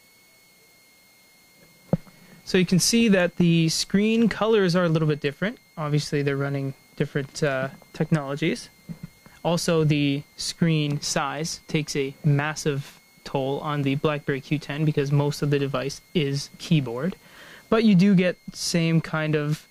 So you can see that the screen colors are a little bit different. Obviously, they're running different uh, technologies. Also, the screen size takes a massive toll on the BlackBerry Q10 because most of the device is keyboard. But you do get same kind of